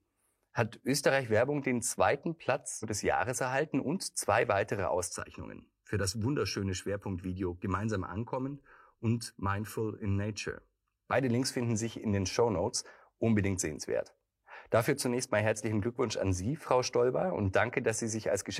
hat Österreich Werbung den zweiten Platz des Jahres erhalten und zwei weitere Auszeichnungen für das wunderschöne Schwerpunktvideo Gemeinsam ankommen und Mindful in Nature. Beide Links finden sich in den Show Notes, unbedingt sehenswert. Dafür zunächst mal herzlichen Glückwunsch an Sie, Frau Stolber, und danke, dass Sie sich als